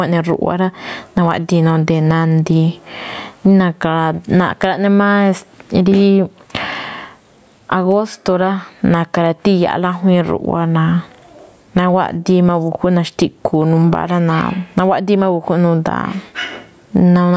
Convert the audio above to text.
eꞌne ruꞌwa rá, nawaꞌdi̱í nodee̱ nandi. Na̱ka̱a na̱ka̱ máꞌ raꞌne rí agósto̱ rá. Na̱ka̱ ra̱tíya̱a̱ꞌ lájuíin ruꞌwa rá, na- nawaꞌdíi̱ má mbu̱jú rá, naxtiꞌkhu̱u̱ n baa rá, nawaꞌdii̱ mbu̱júꞌ nuda̱a̱,